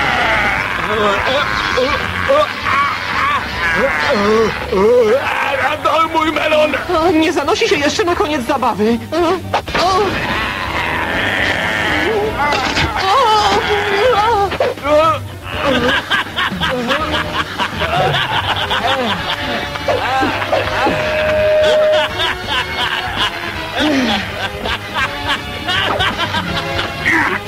Daj mój melon! nie zanosi się jeszcze na koniec zabawy. Yeah.